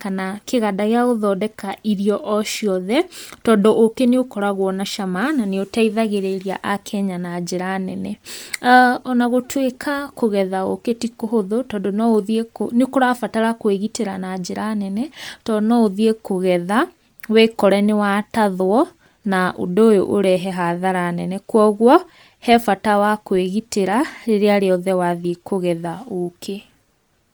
kana kĩganda gĩa gũthondeka irio o ciothe, tondũ ũkĩ nĩ ũkoragwo na cama na nĩũteithagĩrĩria Akenya na njĩra nene. Ona gũtuĩka kũgetha ũkĩ ti kũhũthũ tondũ no ũthiĩ kũ nĩ kũrabatara kwĩgitĩra na njĩra nene, tondũ no ũthiĩ kũgetha wĩkore nĩ wa tathwo, na ũndũ ũyũ ũrehe hathara nene kwoguo he bata wa kwĩgitĩra rĩrĩa rĩothe wathiĩ kũgetha ũkĩ